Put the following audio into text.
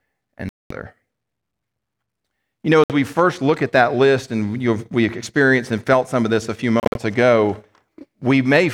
and mother. You know, as we first look at that list, and we experienced and felt some of this a few moments ago, we may